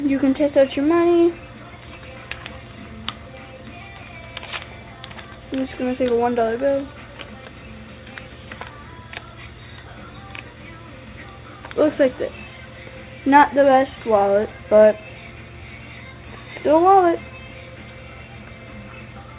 you can test out your money. I'm just gonna take a one dollar bill. looks like this. Not the best wallet, but still a wallet.